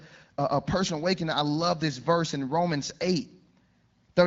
a, personal awakening, I love this verse in Romans 8,